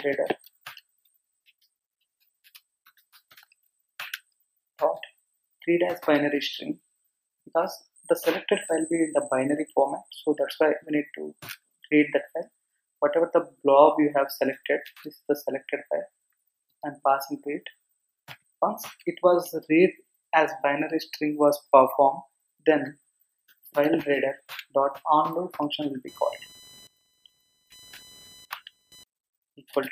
reader. Dot read as binary string. Thus the selected file will be in the binary format, so that's why we need to read that file. Whatever the blob you have selected, this is the selected file and passing to it. Once it was read as binary string was performed, then file reader dot onload function will be called equal